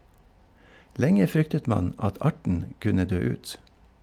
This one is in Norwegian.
Lenge fryktet man at arten kunne dø ut.